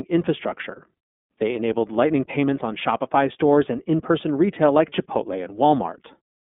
infrastructure. They enabled Lightning payments on Shopify stores and in person retail like Chipotle and Walmart.